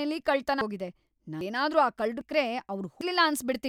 ಮನೆಲಿ ಕಳ್ತನ ಆಗೋಗಿದೆ, ನಂಗ್‌ ಏನಾದ್ರೂ ಆ ಕಳ್ರು ಸಿಕ್ರೆ‌ ಅವ್ರ್‌ ಹುಟ್ಲಿಲ್ಲ ಅನ್ಸ್‌ಬಿಡ್ತೀನಿ.